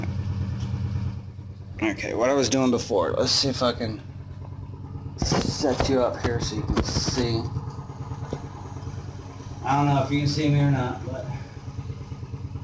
Okay, what I was doing before. Let's see if I can set you up here so you can see. I don't know if you can see me or not, but...